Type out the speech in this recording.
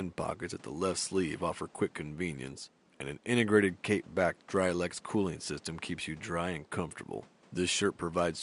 pockets at the left sleeve offer quick convenience, and an integrated cape back Dri-Lex cooling system keeps you dry and comfortable. This shirt provides